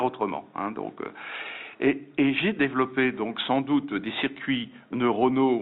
autrement. Hein, donc, euh, et, j'ai développé donc sans doute des circuits neuronaux